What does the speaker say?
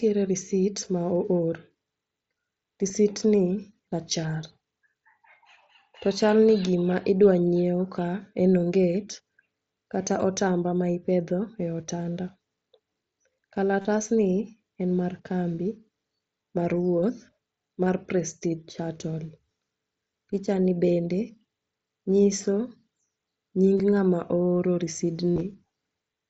nitiere risit ma oor, risit ni rachar .To chal ni gima idwa nyiew ka en onget kata otamba ma ipedho e otanda. Kalatas ni en mar kambi mar wuoth mar prestige shuttle. Picha ni bende nyiso nying ng'ama ooro risidni